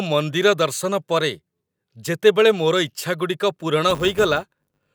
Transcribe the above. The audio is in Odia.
ମନ୍ଦିର ଦର୍ଶନ ପରେ, ଯେତେବେଳେ ମୋର ଇଚ୍ଛାଗୁଡ଼ିକ ପୂରଣ ହୋଇଗଲା,